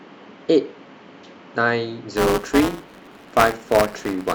eight nine Zero three five four three one